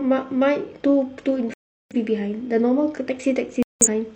mine mine two two in three behind the normal k~ taxi taxi kind